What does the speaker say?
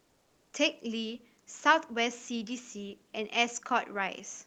Teck Lee South West C D C and Ascot Rise